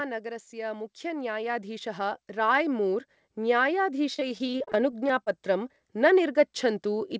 नगरस्य मुख्यन्यायाधीशः Roy Moore न्यायाधीशैः अनुज्ञापत्रं न निर्गच्छन्तु